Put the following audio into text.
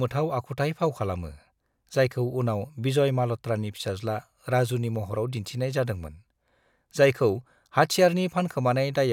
गोमोथाव आखुथाय फाव खालामो, जायखौ उनाव विजय म'ल्हत्रानि फिसाज्ला राजुनि महराव दिन्थिनाय जादोंमोन, जायखौ हाथेरनि फानखोमानाय दायाव